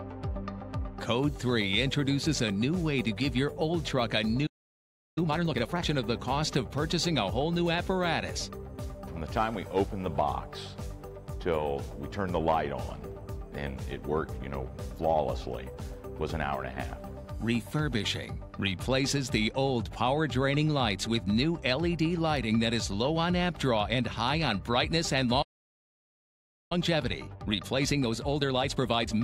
Code 3 introduces a new way to give your old truck a new modern look at a fraction of the cost of purchasing a whole new apparatus. From the time we open the box till we turn the light on, and it worked, you know, flawlessly, was an hour and a half. Refurbishing replaces the old power draining lights with new LED lighting that is low on amp draw and high on brightness and longevity. Replacing those older lights provides